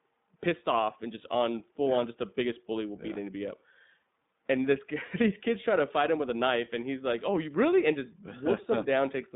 pissed off and just on full on, just the biggest bully will beat anybody up and this these kids try to fight him with a knife, and he's like, "Oh, you really?" and just whoops them down, takes the